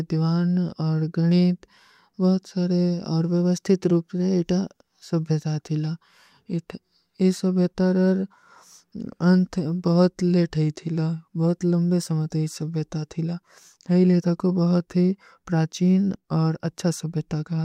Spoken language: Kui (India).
ଵିଦ୍ଵାନ ଔର ଗଣୀପ, ବହୁତ ସାରେ ଔର ଵିଵସ୍ଥିତ ରୂପରେ ଇତା ସବ୍ଭେତା ଥୀଲା। ଇସ ସବ୍ଭେତାରେ ଅଂଥ ବହୁତ ଲେଥ ହୀ ଥୀଲା, ବହୁତ ଲଂବେ ସମତ ହୀ ସବ୍ଭେତା ଥୀଲା। ହୈ ଲେଥା କୋ ବହୁତ ପ୍ରାଚୀନ ଔର ଅଚ୍ଛା ସବ୍ଭେତା କହା